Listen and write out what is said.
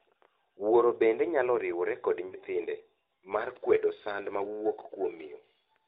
Wuoro bende nyalo riwore kod nyithinde mar kwedo sand ma wuok kuom miyo.